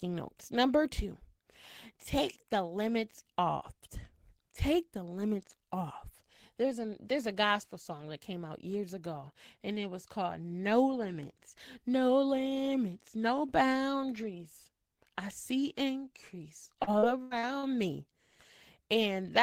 notes, number two, take the limits off. Take the limits off. There's a there's a gospel song that came out years ago and it was called No Limits. No limits, no boundaries. I see increase all around me. And that